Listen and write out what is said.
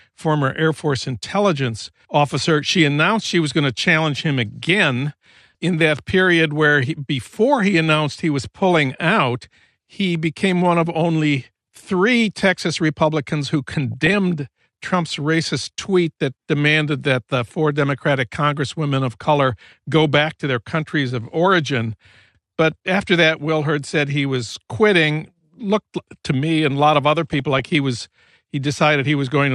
former Air Force intelligence officer. She announced she was going to challenge him again in that period where he, before he announced he was pulling out, he became one of only three Texas Republicans who condemned Trump's racist tweet that demanded that the four Democratic congresswomen of color go back to their countries of origin. But after that, Will Hurd said he was quitting. Looked to me and a lot of other people like he was, he decided he was going